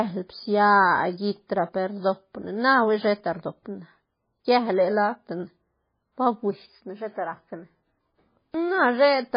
bsia, llit ra per dopne na hui sheta rdop ne na llele lac tine ba fuish ne sheta rac ne na sheta